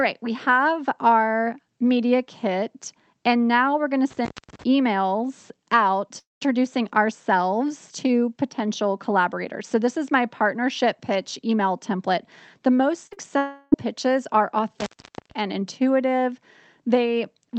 right, we have our media kit and now we're going to emails out introducing ourselves to potential collaborators. So, this is my partnership pitch email template. The most successful pitches are authentic and intuitive, they